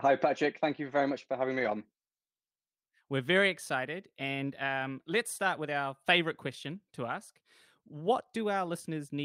Hi, Patrick. Thank you very much for having me on. We're very excited. And um, let's start with our favorite question to ask What do our listeners need